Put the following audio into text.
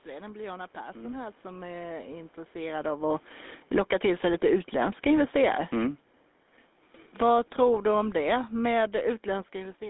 kungsleden Bliana Persson mm. här som är intresserad av att locka till sig lite utländska investerare. Mm. Vad tror du om det med utländska investerare